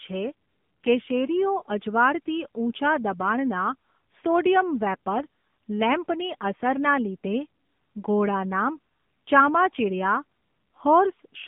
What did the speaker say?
છે, કે શેરીઓ અજવાળતી ઉંચા દબાણના, સોડિયમ વેપર, લેમ્પની અસરના લીધે, ઘોડા નામ, ચામાચિડીયા, હોર્સ